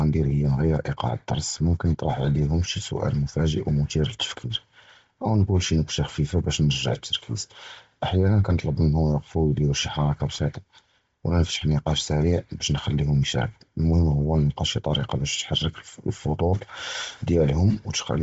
גַאנְדִּיר הִי נִגְ'יְר אִיקַעְא אל-דַרס, מֻכְתַר נִטְרַח عَلֵיהוּם שִי סוּאַל מֻפַאגְּ'א וּמֻתְ'יר לִתְפִיקִיר, וְאוּ נִקוּל שִי נִיקְטָה חַפִיפָה בַּאש נִרְגַּע אֶל-תַּרְקִיז. אַחְיָאנָאן קִנְטַלַבּ מִנְכּוּם יִווּקְפוּ וְיְדִירוּ שִי חַרְכָּה בַּסִּيطְה, וְלָא נִפְתַּח נִקָּאש סַרִיע בַּאש נִכְלִיכּוּם יִשְׁתַאקּוּ, הַמּוּהִם הִי נִלְקַא שִי טְרִיקָה בַּאש תִּחְרִיק אֶל-פַּוּ הַפַּצְ'וּל דִיַּלְהוּם וְתִּخְלִיכּוּם